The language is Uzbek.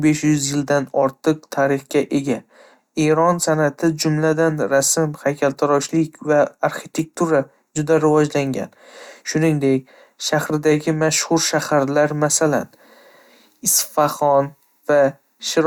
2500 yildan ortiq tarixga ega. Eron sanʼati, jumladan rasm, haykaltaroshlik va arxitektura juda rivojlangan, shuningdek, shahridagi mashhur shaharlar, masalan, Isfaxon va